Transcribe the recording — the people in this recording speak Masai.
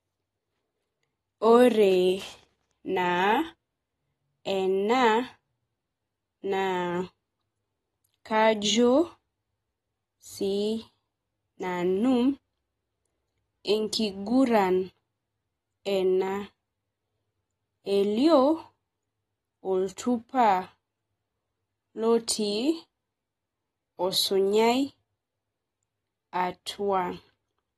Ore naa enaa naa kajo sii nanu enkiguran enaa. Elio oltupa otii osumyai atua.